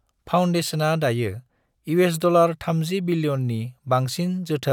फाउन्डेशना दायो $30 बिलियननि बांसिन